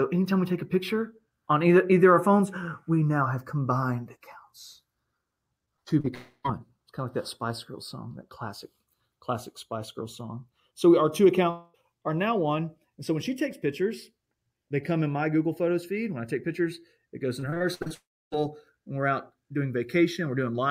go anytime we take a picture, on either either our phones, we now have combined accounts to become one. It's kind of like that Spice Girl song, that classic classic Spice Girl song. So our two accounts are now one. And so when she takes pictures, they come in my Google Photos feed. When I take pictures, it goes in hers. So that's wonderful. When we're out doing vacation, we're doing